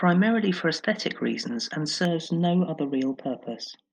primarily for aesthetic reasons and serves no other real purpose.